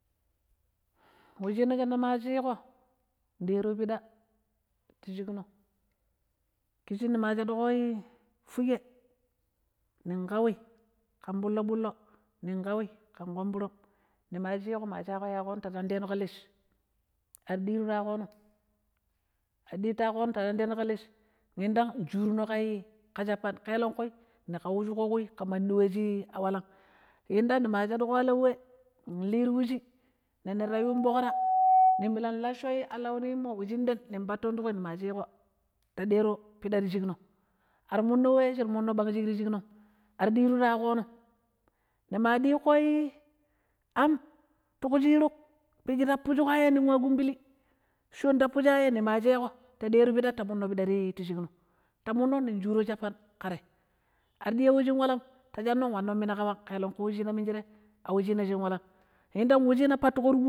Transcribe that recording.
﻿Wu shina ngama ma shiƙo nɗero pida ti shikno ƙishii nima shaɗuƙo fuge nin ƙawi ƙan ɓullo-ɓullo nin ƙauwi ƙan ƙonburom nima shiƙo ma shaƙo yaƙono ta nandeno ƙalesh, ar ɗiru ta yaƙonom ar ɗiru ta yaƙonom ta nante no ƙa leech, indang njuru no ka shapan ƙelengƙu ni ƙaushuƙo ƙa we shaa walam, yindang nima shaduƙo alauwe nin lii ti wuji nanna ta yun ɓokra nin ɓirag lassho alau nimmo patton ti ƙu shin den nin patton tuku we shin den nima shiƙota dero pida ti shikno armuno we shira munno ɓang ti shiknom ar ɗiru ta aƙonom, nima diƙƙo amtu shiruƙ piɗi shi tapushua yei non wa kumɓili shon tapushayei nima sheko ta ɗero pida ta monno piɗa ti shikno ta munno nin shuro shapan ƙa tei ar dero we shin walam ta shanno nwanon mina an ƙawang kelengƙu wushina minje a wuchina shin walam yindang wichina pattuƙo ti